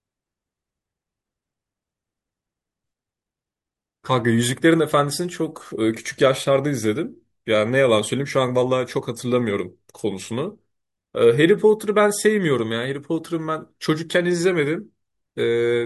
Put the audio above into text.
Kanka Yüzüklerin Efendisi'ni çok e, küçük yaşlarda izledim. Yani ne yalan söyleyeyim şu an vallahi çok hatırlamıyorum konusunu. E, Harry Potter'ı ben sevmiyorum ya. Harry Potter'ı ben çocukken izlemedim. E,